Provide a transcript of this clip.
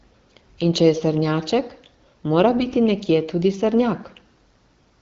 In če je srnjaček, mora biti nekje tudi srnjak.